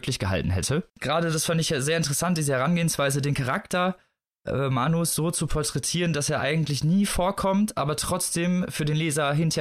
möglich gehalten hätte. Gerade das fand ich ja sehr interessant, diese Herangehensweise, den Charakter äh, Manus so zu porträtieren, dass er eigentlich nie vorkommt, aber trotzdem für den Leser hinterher